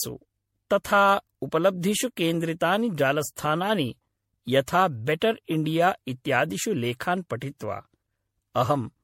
तथा उपलब्धिषु केन्द्रितानि जालस्थानानि यथा बॆटर् इण्डिया इत्यादिषु लेखान् पठित्वा अहम्